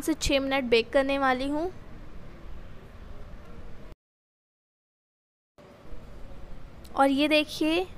से छः minute bake करने वाली हूँ और ये देखिए